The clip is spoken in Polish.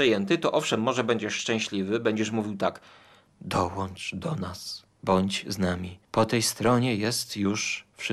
przejęty, to owszem, może będziesz szczęśliwy, będziesz mówił tak: dołącz do nas, bądź z nami. Po tej stronie jest już